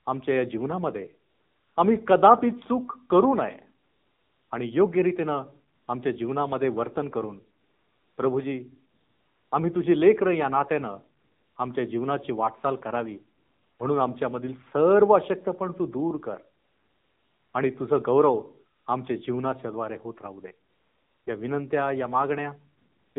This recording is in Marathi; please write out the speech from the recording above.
आमच्या या जीवनामध्ये आम्ही कदापि चूक करू नये आणि योग्यरीतीनं आमच्या जीवनामध्ये वर्तन करून प्रभूजी आम्ही तुझी लेकर या नात्यानं आमच्या जीवनाची वाटचाल करावी म्हणून आमच्यामधील सर्व पण तू दूर कर आणि तुझं गौरव आमच्या जीवनाच्याद्वारे होत राहू दे या विनंत्या या मागण्या